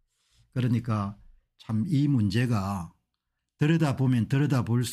그러니까 참 이 문제가 들여다보면 들여다볼수록